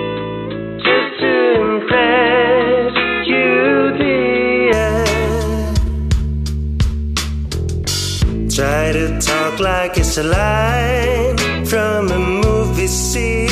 Just to impress you, dear Try to talk like it's a line from a movie scene